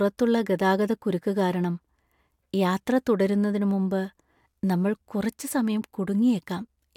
പുറത്തുള്ള ഗതാഗതക്കുരുക്ക് കാരണം യാത്ര തുടരുന്നതിന് മുമ്പ് നമ്മൾ കുറച്ച് സമയം കുടുങ്ങിയേക്കാം